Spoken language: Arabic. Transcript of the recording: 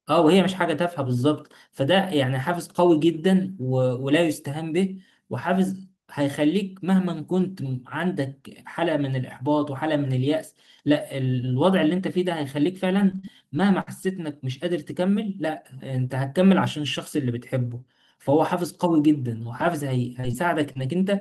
اه وهي مش حاجة تافهة بالظبط فده يعني حافز قوي جدا و... ولا يستهان به وحافز هيخليك مهما كنت م- عندك حالة من الإحباط وحالة من اليأس لا ال- الوضع اللي انت فيه ده هيخليك فعلا مهما حسيت انك مش قادر تكمل لا انت هتكمل عشان الشخص اللي بتحبه فهو حافز قوي جدا وحافز هي... هيساعدك انك انت